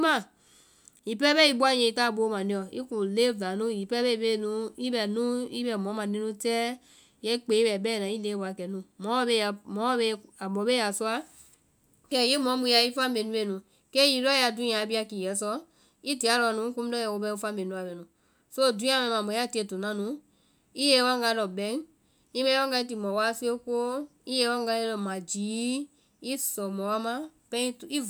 maã, hiŋi pɛɛ bɛɛ i bɔa níɛ i taa boo mande lɔ, i kuŋ live la nu, hiŋi pɛɛ bɛɛ i bɛ nu, i bɛ nuu i bɛ mɔ mande nu tɛɛ, kɛ i kpee bɛ bɛna i live wa kɛ nu, mɔ bee a sɔa kɛ mɔ mu i ya ya mɔ bee nu, kɛ hiŋi lɔɔ ya dúunya a bia kii sɔ, i ti lɔ nu kii lɔɔ wo bɛ ya family nu wa bɛ nu, so dúunya mɛɛ ma mɔ ya tie tona nu, i yɛ i wanga lɔbɛŋ, i ma i wanga ti mɔ wasue koo, i ye wanga lɔ ma jii, i sɔ mɔ wa ma pɛŋ, i